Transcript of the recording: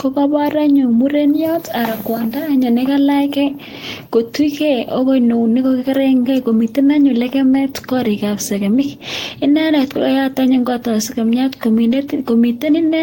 kokabar anyun mureniat anan kwondo anyun nekalach gei kotuch gei agoi neunek akokeregei komiten anyun legemet korik ab segemik inendet koyeyat anyun kotab sekemiat komiten inendet